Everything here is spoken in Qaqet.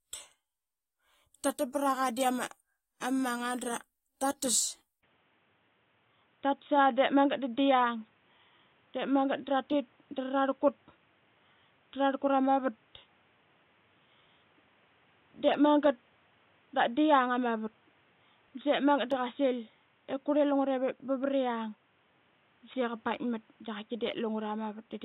tatatambraqa de ama manga darats. Tatsa de magat da diang de magat dratit dra rarlkut. Trarlkut ama vat, de magat dap diang ama vat, da saqi ip magat da qasil ip qurli lungra ip priang da saiqi qa paitmat de qaitki de lungra ama vat de